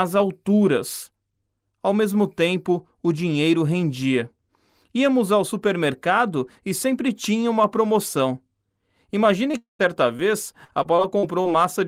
nas alturas. Ao mesmo tempo, o dinheiro rendia. Íamos ao supermercado e sempre tinha uma promoção. Imagine certa vez a Paula comprou massa